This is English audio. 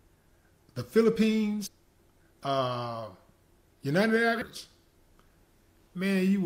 the Philippines, uh, United Arab Emirates, man, you will